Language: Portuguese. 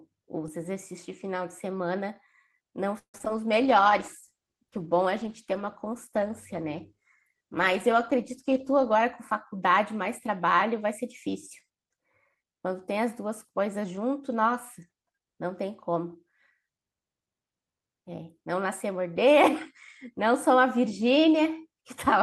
os exercícios de final de semana não são os melhores, que o bom é a gente ter uma constância, né? Mas eu acredito que tu agora com faculdade mais trabalho vai ser difícil. Quando tem as duas coisas junto, nossa, não tem como. É, não nascer morder. Não sou a Virgínia, que está